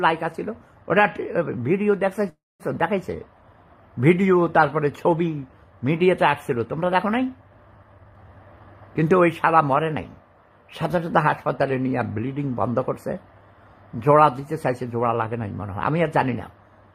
like ছিল ওটা video দেখাইছো দেখাইছে ভিডিও তারপরে ছবি মিডিয়াতে আসছিল তোমরা দেখো নাই কিন্তু ওই শালা মরে নাই সাথে সাথে হাসপাতালে নিয়ে ব্লিডিং বন্ধ করছে জোড়া দিতে চাইছে জোড়া লাগে নাই মনে হয় আমি আর জানি না